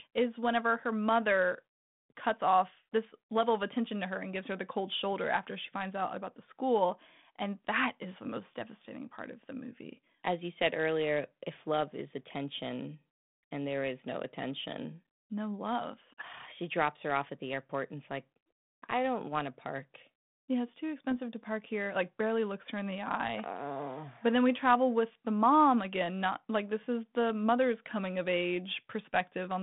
is whenever her mother cuts off this level of attention to her and gives her the cold shoulder after she finds out about the school. And that is the most devastating part of the movie. As you said earlier, if love is attention and there is no attention, no love. She drops her off at the airport and it's like, I don't want to park. Yeah, it's too expensive to park here. Like, barely looks her in the eye. Uh, but then we travel with the mom again. Not like this is the mother's coming of age perspective on